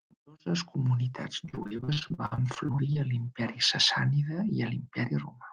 Nombroses comunitats jueves van florir a l'Imperi Sassànida i a l'Imperi Romà.